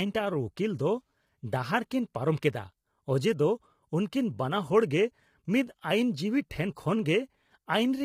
ᱟᱨ ᱩᱠᱤᱞ ᱫᱚ ᱰᱟᱦᱟᱨ ᱠᱤᱱ ᱯᱟᱨᱚᱢ ᱠᱮᱫᱟ, ᱚᱡᱮ ᱫᱚ ᱩᱱᱠᱤᱱ ᱵᱟᱱᱟ ᱦᱚᱲ ᱜᱮ ᱢᱤᱫ ᱟᱹᱭᱤᱱ ᱡᱤᱵᱤ ᱴᱷᱮᱱ ᱠᱷᱚᱱᱜᱮ ᱟᱭᱤᱱ